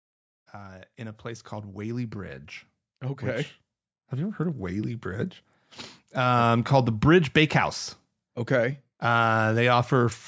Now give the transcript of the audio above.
uh, in a place called whaley bridge okay which, have you ever heard of whaley bridge um, called the bridge bakehouse okay uh, they offer